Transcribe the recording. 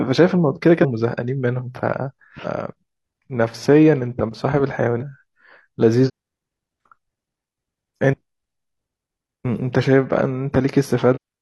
فشايف الموضوع كده كده وزهقانين منهم فالموضوع يبقى نفسيا أنت مصاحب الحيوانات آه، لذيذ أنت أنت شايف بقى إن أنت ليك استفادة